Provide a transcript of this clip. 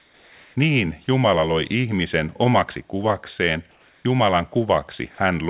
Niin Jumala loi ihmisen omaksi kuvakseen, Jumalan kuvaksi hän